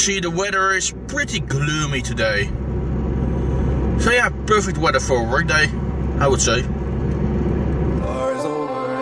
see, the weather is pretty gloomy today. So yeah, perfect weather for a workday, I would say.